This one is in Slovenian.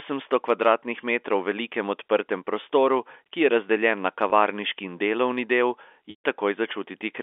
osemsto kvadratnih metrov velikem odprtem prostoru, ki je razdeljen na kavarniški in delovni del, takoj začutiti